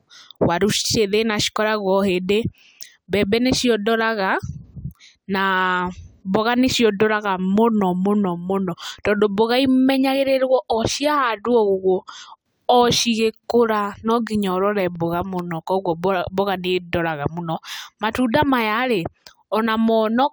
waru citirĩ thĩna cikoragũo ohĩndĩ. Mbembe nĩcio ndoraga na mboga nĩcio ndoraga mũno mũno mũno, tondũ mboga imenyagĩrĩragwo ociahandwo, o cigĩkũra no nginya ũrore mboga mũno koguo mboga nĩndoraga mũno. Matunda maya-rĩ onamo no